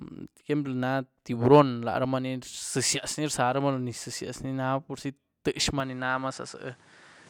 jemplo na tiburón, laramaa ni ziezas ni rzaramaa lo nyis, ziezas ni namaa purzi tïexmaa namaa za zï,